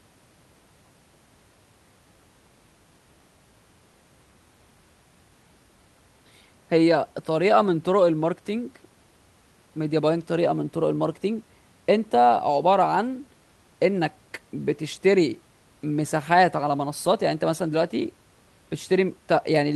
هي طريقة من طرق الماركتينج ميديا باينج طريقة من طرق الماركتينج انت عبارة عن انك بتشتري مساحات على منصات يعني انت مثلا دلوقتي بتشتري ت- يعني